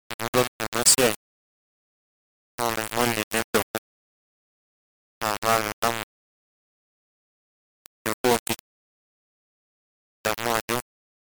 tenadol ena siai naa oloing'oni lempeku aa kaitadamu empeku o nkishu. nidamu ajo